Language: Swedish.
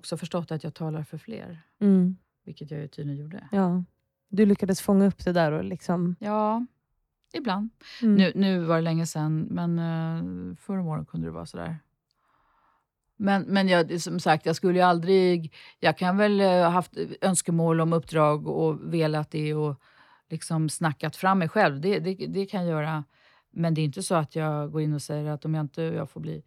också förstått att jag talar för fler. Mm. Vilket jag ju tydligen gjorde. Ja. Du lyckades fånga upp det där och liksom... Ja, ibland. Mm. Nu, nu var det länge sedan, men eh, förra morgonen kunde det vara sådär. Men, men jag, som sagt, jag skulle ju aldrig... Jag kan väl ha eh, haft önskemål om uppdrag och velat det och liksom snackat fram mig själv. Det, det, det kan jag göra. Men det är inte så att jag går in och säger att om jag inte jag får bli